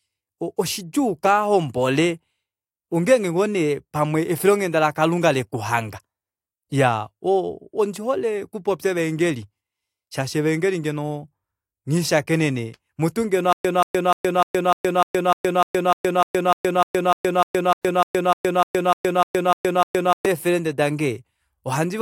oshidjuu ukahombole ongenge ngoo nee pamwe efilonghenda lakalunga lekuhanga iyaa ondihole okupopya evaengeli shashi evaengeli ngeno nghilishakenekele mutu ngeno nee friend dange ohandi